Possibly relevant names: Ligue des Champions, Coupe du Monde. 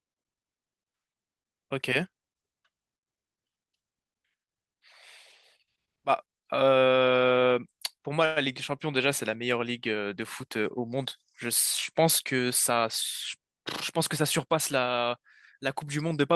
Ok. Bah, euh, pour moi, la Ligue des Champions, déjà, c'est la meilleure ligue euh, de foot euh, au monde. Je, je pense que ça, je pense que ça surpasse la, la Coupe du Monde de pas